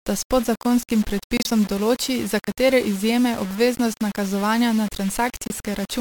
da s podzakonskim predpisom določi, za katere izjeme obveznost nakazovanja na transakcijske